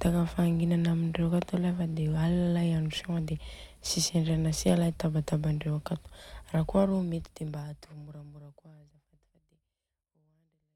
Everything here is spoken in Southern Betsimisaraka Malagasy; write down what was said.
fahanginana amindreo akato alay fa de aligna alay i andro siogna de tsisy andriana si alay tabatabandreo akato. Rakôa rô mety de mba atovy moramora kôa azafady fade oandry alay